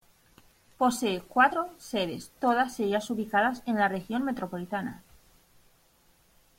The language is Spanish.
Posee cuatro sedes, todas ellas ubicadas en la Región Metropolitana.